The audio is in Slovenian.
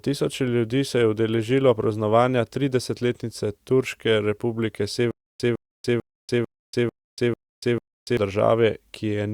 tisoče ljudi se je udeležilo praznovanja tridesetletnice Turške republike severni države, ki je